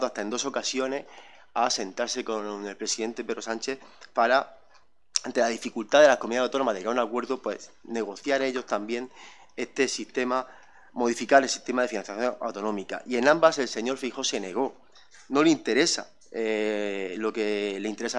hasta en dos ocasiones a sentarse con el presidente Pedro Sánchez para, ante la dificultad de las comunidades autónomas de llegar a un acuerdo, pues negociar ellos también este sistema, modificar el sistema de financiación autonómica. Y en ambas el señor Fijo se negó. No le interesa eh, lo que le interesa